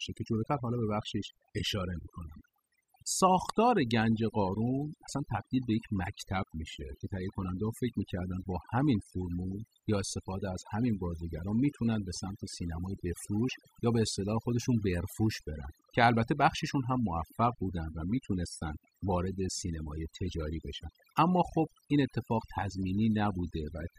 باشه که جلوتر حالا به بخشش اشاره میکنم ساختار گنج قارون اصلا تبدیل به یک مکتب میشه که تهیه کننده ها فکر میکردن با همین فرمول یا استفاده از همین بازیگران میتونن به سمت سینمای بفروش یا به اصطلاح خودشون برفوش برن که البته بخششون هم موفق بودن و میتونستن وارد سینمای تجاری بشن اما خب این اتفاق تزمینی نبوده و